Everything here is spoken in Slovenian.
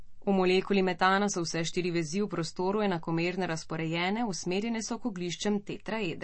V molekuli metana so vse štiri vezi v prostoru enakomerno razporejene, usmerjene so k ogliščem tetraedra.